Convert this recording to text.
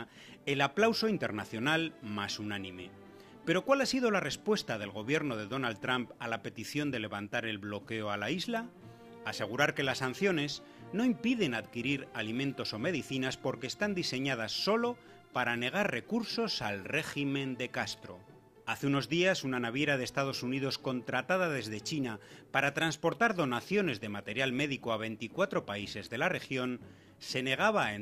el aplauso internacional más unánime. Pero ¿cuál ha sido la respuesta del gobierno de Donald Trump a la petición de levantar el bloqueo a la isla? asegurar que las sanciones no impiden adquirir alimentos o medicinas porque están diseñadas solo para negar recursos al régimen de Castro. Hace unos días, una naviera de Estados Unidos contratada desde China para transportar donaciones de material médico a 24 países de la región se negaba a